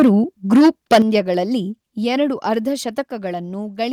group ಪಂದ್ಯಗಳಲ್ಲಿ ಎರಡು ಅರ್ಧಶತಕಗಳನ್ನು